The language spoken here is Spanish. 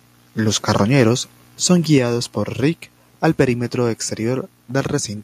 Los carroñeros son guiados por Rick al perímetro exterior del recinto.